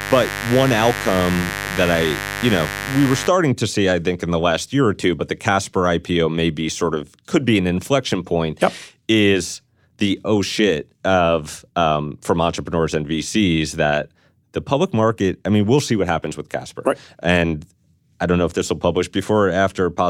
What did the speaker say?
But one outcome that I, you know, we were starting to see, I think, in the last year or two, but the Casper IPO may be sort of could be an inflection point. Yep. Is the oh shit of um, from entrepreneurs and VCs that the public market. I mean, we'll see what happens with Casper, right. and I don't know if this will publish before or after possible